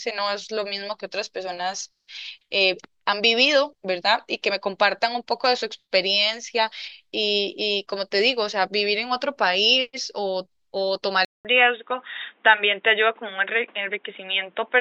no es lo mismo que otras personas eh, han vivido, ¿verdad? Y que me compartan un poco de su experiencia y, y como te digo, o sea, vivir en otro país o, o tomar el riesgo también te ayuda con un enri- enriquecimiento